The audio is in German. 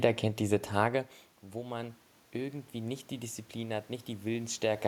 jeder kennt diese Tage, wo man irgendwie nicht die Disziplin hat, nicht die Willensstärke